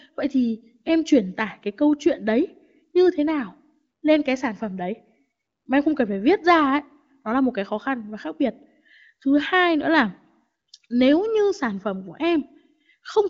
vậy thì em truyền tải cái câu chuyện đấy như thế nào lên cái sản phẩm đấy mà em không cần phải viết ra ấy nó là một cái khó khăn và khác biệt thứ hai nữa là nếu như sản phẩm của em không